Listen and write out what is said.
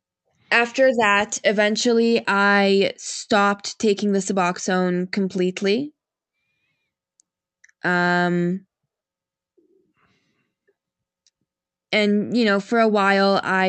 After that, eventually, I stopped taking the Suboxone completely. Um, And, you know, for a while, I